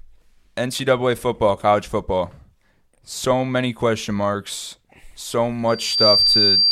NCAA football, college football, so many question marks, so much stuff to